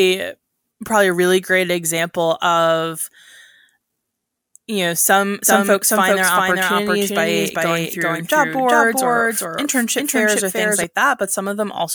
probably a really great example of you know some some folks find their opportunities by going through job boards or internship fairs or things like that but some of them also